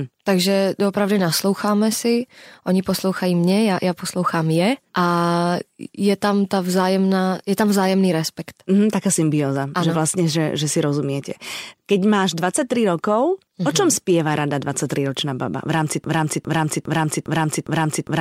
Takže doopravdy nasloucháme si, oni poslouchají mě, já, já poslouchám je a je tam ta vzájemná, je tam vzájemný respekt. Uh-huh, taká symbioza, ano. že vlastně, že, že si rozumíte. Keď máš 23 rokov, uh-huh. o čom zpívá rada 23-ročná baba v rámci